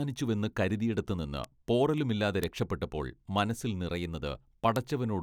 അവസാനിച്ചുവെന്ന് കരുതിയിടത്തു നിന്ന് പോറലുമില്ലാതെ രക്ഷപ്പെട്ടപ്പോൾ മനസ്സിൽ നിറയുന്നത് പടച്ചവനോടുള്ള